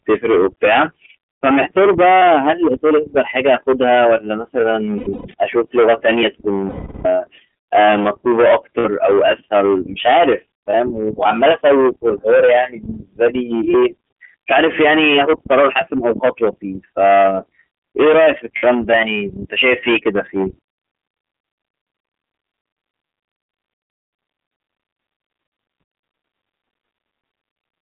بتفرق وبتاع فمحتار بقى هل الايطالي افضل حاجه اخدها ولا مثلا اشوف لغه تانية تكون آه، مطلوبه اكتر او اسهل مش عارف فاهم وعمال اسوق والحوار يعني بالنسبه لي ايه، مش عارف يعني ياخد قرار حاسم او خطوه فيه ف ايه رايك في الكلام ده يعني انت شايف ايه كده فيه